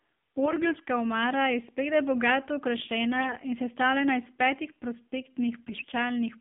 Orgelska omara je spredaj bogato okrašena in sestavljena iz petih prospektnih piščalnih